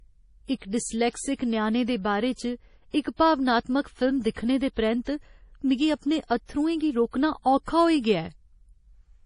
इक डिस्लेक्सिक ञ्याणे दे बारे च इक भावनात्मक फिल्म दिक्खने दे परैंत्त मिगी अपने अत्थरुएं गी रोकना औखा होई गेआ ऐ।